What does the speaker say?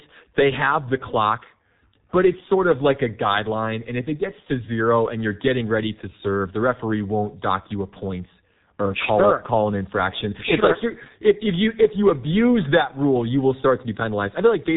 they have the clock, but it's sort of like a guideline. And if it gets to zero and you're getting ready to serve, the referee won't dock you a point or call sure. call an infraction. Sure. It's like if, if you if you abuse that rule, you will start to be penalized. I feel like